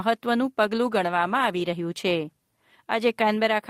મહત્વનું પગલું ગણવામાં આવી રહ્યું છે આજે કેનબેરા